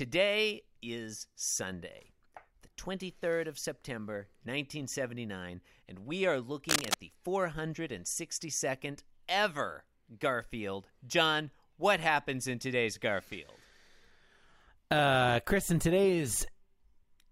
today is Sunday, the 23rd of September, 1979, and we are looking at the 462nd ever Garfield. John, what happens in today's Garfield? Uh, Chris, in today's